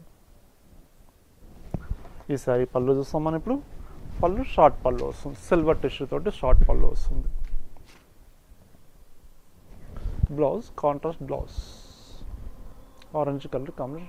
ఈ శారీ పళ్ళు చూస్తాం మనం ఇప్పుడు పళ్ళు షార్ట్ పళ్ళు వస్తుంది సిల్వర్ టిష్యూ తోటి షార్ట్ పళ్ళు వస్తుంది blouse contrast blouse orange colour combination